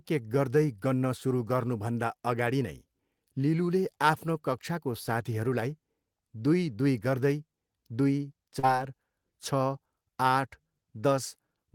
एकएक गर्दै गन्न सुरु गर्नुभन्दा अगाडि नै लिलुले आफ्नो कक्षाको साथिहरूलाई दुई दुई गर्दै दुई, चार, छ, आठ, दस,